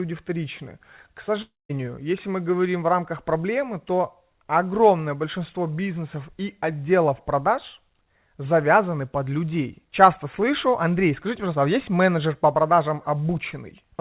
люди вторичны? К сожалению, если мы говорим в рамках рамках проблемы, то огромное большинство бизнесов и отделов продаж завязаны под людей. Часто слышу, Андрей, скажите, пожалуйста, а есть менеджер по продажам обученный? А